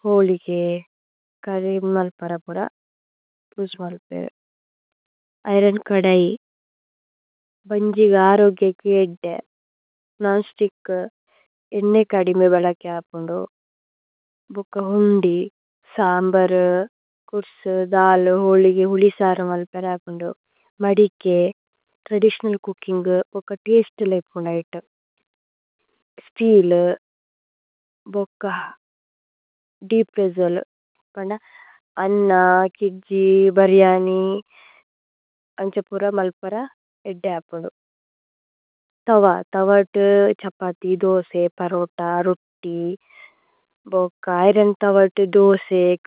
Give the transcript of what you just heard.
ഹോലിഗേ കരിനേ മല്പരപുര। പ്ലുസ് മല്പേരേ അയ്രന് കദൈ ബന്ജിഗ അരോഗ്യകു। ഏദ്ദേ നോന് സ്തിച്ക് ഏന്നേ കദിമേ ബലകേ അപുദു ബോക। ഹുന്ദി, സമ്ബരു, കുര്സു, ദലു, ഹോലിഗേ, ഹുലിസാരു। മല്പര അപുദു മദികേ ത്രദിതിഓനല് ചൂകിന്ഗ്। ബോക തസ്തേലേ ഇപ്പുന് ഇതേമ് സ്തീലു। ബോക, ദീപ് വേസ്സേലു, അന്ന, കിദ്ജി, ബിര്യനി। അന്ജപുര മല്പര ഏദ്ദേ അപുദു തവ, തവത്। ഛപതി, ദോസേ, പരോത, രോത്തി, ബോക അയ്രന്। തവത്, ദോസേ,